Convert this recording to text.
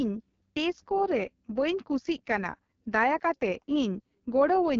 ᱤᱧ ᱴᱮᱥᱠᱳ ᱨᱮ ᱵᱟᱹᱧ ᱠᱩᱥᱤᱜ ᱠᱟᱱᱟ ᱫᱟᱭᱟ ᱠᱟᱛᱮ ᱤᱧ ᱜᱚᱲᱚᱣᱟᱹᱧ